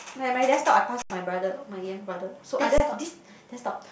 my my desktop I pass my brother my younger brother so I don't this desktop